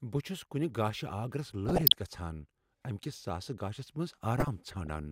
بہٕ چھُس كُنہِ گاشہِ آگرس لٲرِتھ گژھان ،امہِ كِس ساسہٕ گاشس منز آرام ژھاران